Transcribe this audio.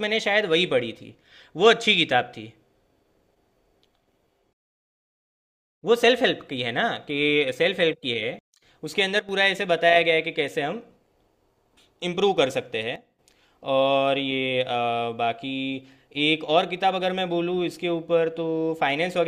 मैंने शायद वही पढ़ी थी वो अच्छी किताब थी वो सेल्फ हेल्प की है ना कि सेल्फ हेल्प की है उसके अंदर पूरा ऐसे बताया गया है कि कैसे हम इम्प्रूव कर सकते हैं और ये अ, बाकी एक और किताब अगर मैं बोलूँ इसके ऊपर तो फाइनेंस